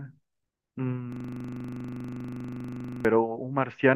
mm, pero un marciano